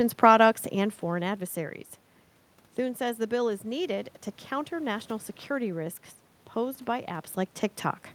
products and foreign adversaries. Thune says the bill is needed to counter national security risks posed by apps like TikTok.